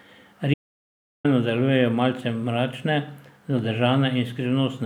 običajno delujejo malce mračne, zadržane in skrivnostne.